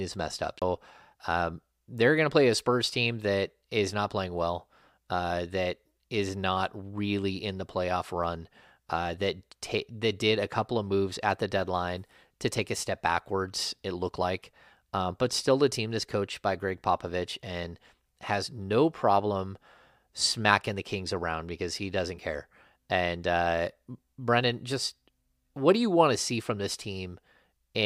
is messed up. So um, they're going to play a Spurs team that is not playing well, uh, that is not really in the playoff run, uh, that ta- that did a couple of moves at the deadline to take a step backwards. It looked like, um, but still the team that's coached by Gregg Popovich and has no problem smacking the Kings around because he doesn't care. And uh, Brenden, just what do you want to see from this team?